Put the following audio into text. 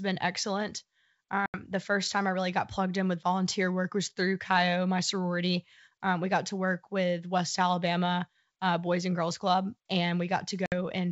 been excellent. Um, the first time I really got plugged in with volunteer work was through Chi O, my sorority. Um, we got to work with West Alabama uh, Boys and Girls Club, and we got to go and